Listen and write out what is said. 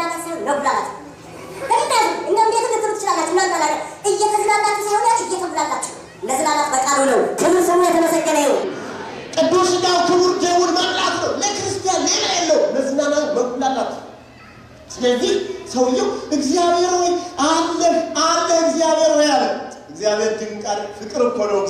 ሳይሆን መጉላላት። በእናዙ እንደ እንዴት ልትሉ ትችላላችሁ እናንተ አላገ እየተዝናናችሁ ሳይሆን ያ እየተጉላላችሁ። መዝናናት በቃሉ ነው። ክብር ስሙ የተመሰገነ ይሁን። ቅዱስ ሥጋው ክቡር ደውል መብላት ነው ለክርስቲያን ሌላ የለው። መዝናና መጉላላት። ስለዚህ ሰውየው እግዚአብሔር ወይ አለህ አለህ እግዚአብሔር ወይ አለ እግዚአብሔር ድንቃር ፍቅር እኮ ነው።